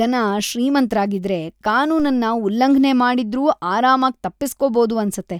ಜನ ಶ್ರೀಮಂತ್ರಾಗಿದ್ರೆ ಕಾನೂನನ್ನ ಉಲ್ಲಂಘ್ನೆ ಮಾಡಿದ್ರೂ ಆರಾಮಾಗ್ ತಪ್ಪಿಸ್ಕೋಬೋದು ಅನ್ಸತ್ತೆ,